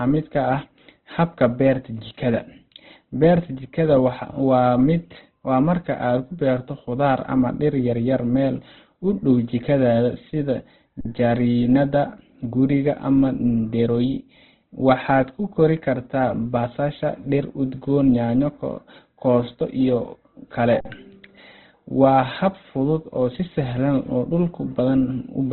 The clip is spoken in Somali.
mid ah hababkan: Habka beerta jikada Beerta jikada waa marka aad ku beerto khudaar ama dhir yar yar meel u dhow jikadaada sida jardiinada guriga ama dheriyo. Waxaad ku kori kartaa basasha, dhir udgoon, yaanyo, koosto, iyo kale. Waa hab fudud, sahlan, oo aan dhul badan u